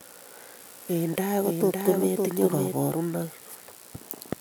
Eng' tai kotot kometinye kaborunoik